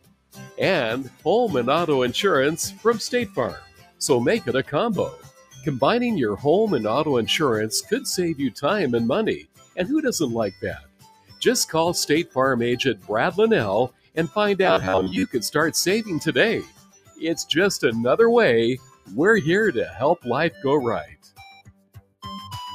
And home and auto insurance from State Farm. So make it a combo. Combining your home and auto insurance could save you time and money, and who doesn't like that? Just call State Farm agent Brad Linnell and find out how you could start saving today. It's just another way. We're here to help life go right.